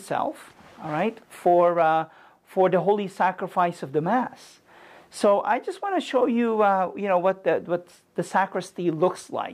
himself, all right, for, uh, for the holy sacrifice of the Mass. So I just want to show you, uh, you know, what the, what the sacristy looks like.